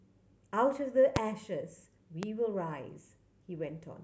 out of the ashes we will rise he went on